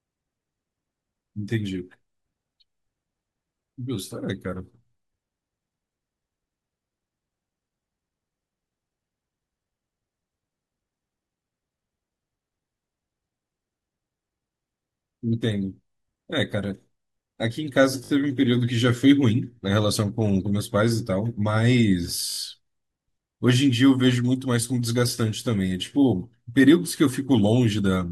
Entendi. Justo, é, cara. Entendo. É, cara, aqui em casa teve um período que já foi ruim na relação com, com meus pais e tal, mas hoje em dia eu vejo muito mais como desgastante também. É tipo, períodos que eu fico longe da,